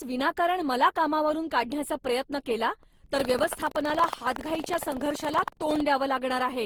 विनाकारण मला कामावरून काढण्याचा प्रयत्न केला तर व्यवस्थापनाला हातघाईच्या संघर्षाला तोंड द्यावं लागणार आहे.